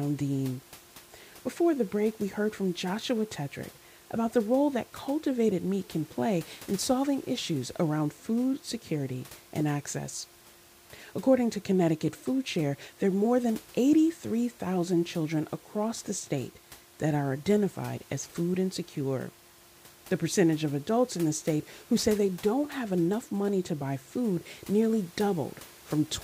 Brown Dean. Before the break, we heard from Joshua Tetrick about the role that cultivated meat can play in solving issues around food security and access. According to Connecticut Foodshare, there are more than 83,000 children across the state that are identified as food insecure. The percentage of adults in the state who say they don't have enough money to buy food nearly doubled from